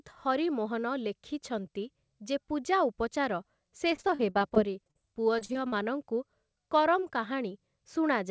ହରି ମୋହନ ଲେଖିଛନ୍ତି, ଯେ ପୂଜା ଉପଚାର ଶେଷ ହେବା ପରେ ପୁଅଝିଅମାନଙ୍କୁ କରମ୍‌ କାହାଣୀ ଶୁଣାଯାଏ